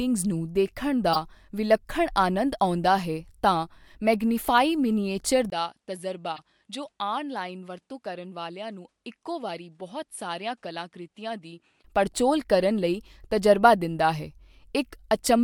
ਨੂੰ ਦੇਖਣ ਦਾ ਵਿਲੱਖਣ ਅਨੰਦ ਆਉਂਦਾ ਹੈ ਤਾਂ ਮੈਗਨੀਫਾਈ ਮਿਨੀਏਚਰ ਦਾ ਤਜ਼ਰਬਾ ਜੋ ਆਨ ਲਾਈਨ ਵਰਤੋਂ ਕਰਨ ਵਾਲਿਆਂ ਨੂੰ ਇਕੋ ਵਾਰੀ ਬਹੁਤ ਸਾਰੀਆਂ ਕਲਾ ਕ੍ਰਿਤੀਆਂ ਦੀ ਪੜਚੋਲ ਕਰਨ ਲਈ ਤਜਰਬਾ ਦਿੰਦਾ ਹੈ ਇੱਕ ਅਚੰਭੇ